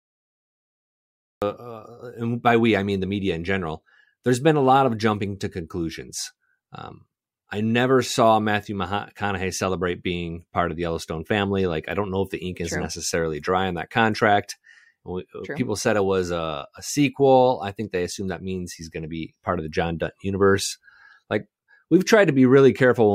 felt uh, and by we I mean the media in general. There's been a lot of jumping to conclusions. Um, I never saw Matthew McConaughey celebrate being part of the Yellowstone family. Like I don't know if the ink is True. necessarily dry on that contract. Uh, people said it was a, a, sequel. I think they assume that means he's going to be part of the John Dutton universe. Like we've tried to be really careful